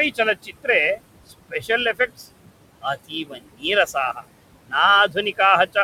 सैफ़ैचलच्चित्रे special effects अतीव नीरसाः, नाधुनिकाः च